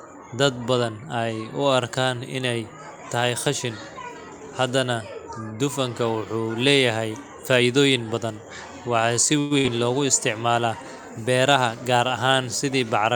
dad badan ay u arkaan inay tahay qashin, haddana dufanku wuxuu leeyahay faa’iidooyin badan. Waxaa si weyn loogu isticmaalaa beeraha, gaar ahaan sidii